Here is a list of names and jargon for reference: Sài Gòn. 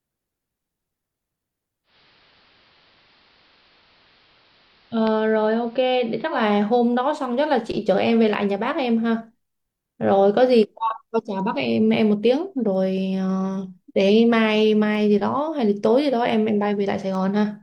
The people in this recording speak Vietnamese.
Ờ, rồi ok, để chắc là hôm đó xong chắc là chị chở em về lại nhà bác em ha. Rồi có gì qua, qua chào bác em em một tiếng rồi ờ, để mai mai gì đó hay là tối gì đó em em bay về lại Sài Gòn ha.